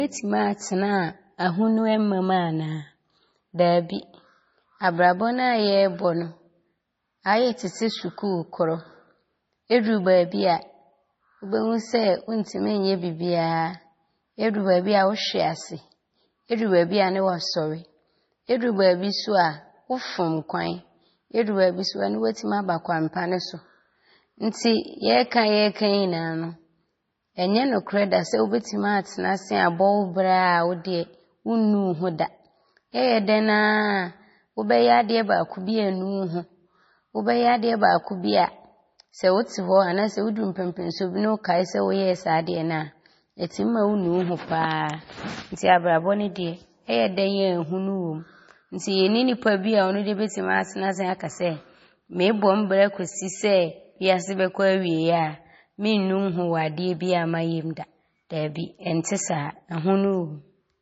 Yɛbɛtim aatena a ahonu ɔmmam anaa? Daabi. Abrabɔ no a yɛɛbɔ no, aayɛ te sɛ sukuukorɔ. Ɔduru baabi a wobɛhu sɛ, wontim nyɛ bibiaa. Ɔduru baabi a wohwe ase. Ɔduru baabi a ne woasɔre. Ɔduru baabi so a, wofom kwan. Ɔduru baabi so a ne woatim aba kwan pa so nti yɛɛka a yɛɛka yi nyinaa no, ɔnyɛ nokorɛ da sɛ wobɛtim aatena ase aabɔ wo bra ara wo deɛ wonnu wo ho da. Ɔyɛ dɛ ara, wobɛyɛ adeɛ baako bi aanu wo ho a sɛ wote hɔ anaa woduru mpɛmpɛnsoɔ bi ne wokae sɛ woyɛɛ saa adeɛ no a, ɔtim ma wonu wo ho pa ara nti abrabɔ no deɛ ɔyɛ dɛ ara ahonu wom nti yɛnni nnipa bi a ɔno deɛ bɛtim atena ase aka sɛ meebɔ mbra aakɔsi sɛ wiase bɛkɔ awieeɛ a menu nho wɔ adeɛ biaa mayɛ mu da. Daabi, ɔnte saa ahonu wom.